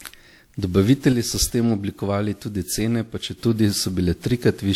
Dobavitelji so s tem oblikovali tudi cene, pa četudi so bile trikrat